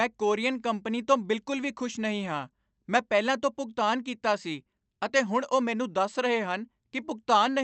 Courier company ਤੋਂ ਬਿਲਕੁਲ ਵੀ ਖੁਸ਼ ਨਹੀਂ ਹਾਂ। ਮੈਂ ਪਹਿਲਾਂ ਤੋਂ ਭੁਗਤਾਨ ਕੀਤਾ ਸੀ, ਅਤੇ ਹੁਣ ਉਹ ਮੈਨੂੰ ਦੱਸ ਰਹੇ ਹਨ ਕਿ ਭੁਗਤਾਨ